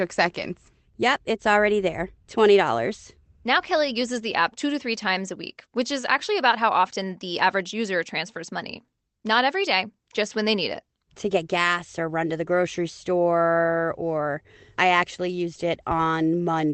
took seconds. Yep, it's already there. $20. Now Kelly uses the app two to three times a week, which is actually about how often the average user transfers money. Not every day, just when they need it. To get gas or run to the grocery store, or I actually used it on Monday